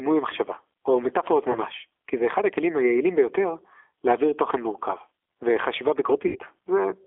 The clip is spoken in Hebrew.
דימוי מחשבה, או מטאפורות ממש, כי זה אחד הכלים היעילים ביותר להעביר תוכן מורכב, וחשיבה ביקורתית זה